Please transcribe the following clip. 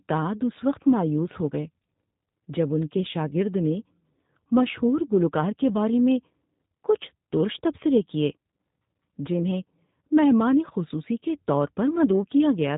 استاد اس وقت مایوس ہو گئے جب ان کے شاگرد نے مشہور گلوکار کے بارے میں کچھ تُرش تبصرے کیے جنہیں مہمان خصوصی کے طور پر مدعو کیا گیا